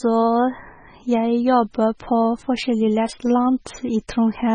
Så jeg jobber på forskjellige restauranter i Trondheim.